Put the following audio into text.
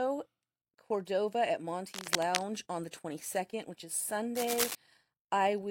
Cordova at Monty's Lounge on the 22nd, which is Sunday. I